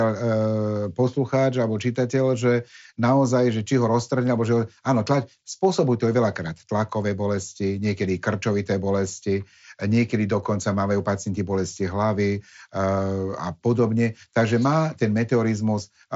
e, poslucháč alebo čitateľ, že naozaj, že či ho roztrhne, alebo že ho, áno, tlač, spôsobujú to veľakrát tlakové bolesti, niekedy krčovité bolesti, niekedy dokonca majú pacienti bolesti hlavy e, a podobne. Takže má ten meteorizmus,